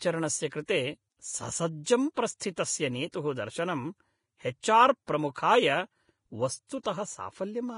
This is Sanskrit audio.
चरणस्य कृते ससज्जं प्रस्थितस्य नेतुः दर्शनं एच्.आर्. प्रमुखाय वस्तुतः साफल्यम्